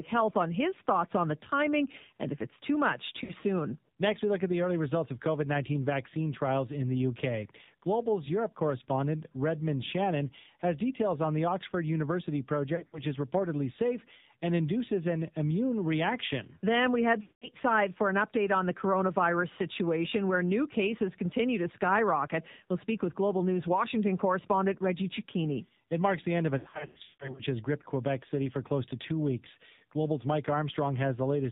health on his thoughts on the timing and if it's too much too soon. Next, we look at the early results of COVID 19 vaccine trials in the UK. Global's Europe correspondent, Redmond Shannon, has details on the Oxford University project, which is reportedly safe and induces an immune reaction. Then we head stateside for an update on the coronavirus situation, where new cases continue to skyrocket. We'll speak with Global News Washington correspondent Reggie Cicchini. It marks the end of a tragic story which has gripped Quebec City for close to two weeks. Global's Mike Armstrong has the latest